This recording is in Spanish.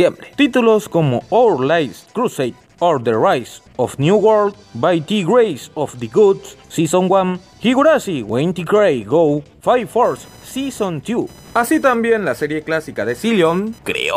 diciembre. Títulos como Our Lives Crusade or The Rise of New World by T. Grace of the Goods, Season 1, Higurashi, Wayne T. Gray, Go, Five Force, Season 2. Así también la serie clásica de Zillion, creo